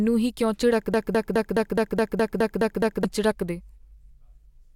ਹੀ ਕਿਉਂ ਝਿੜਕਦੇ ਝਿੜਕਦੇ?